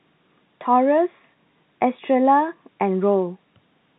Taurus Estrella and Roll